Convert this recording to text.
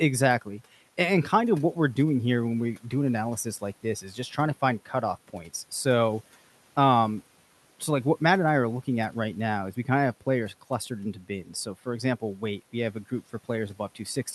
exactly. And kind of what we're doing here when we do an analysis like this is just trying to find cutoff points. So, um, so like what Matt and I are looking at right now is we kind of have players clustered into bins. So for example, weight, we have a group for players above 260,